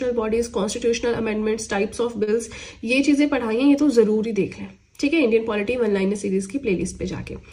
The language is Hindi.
bodies constitutional amendments types of bills ये चीज़ें पढ़ाई हैं ये तो ज़रूरी देख लें ठीक है Indian polity one liner series की प्लेलिस्ट पे जाके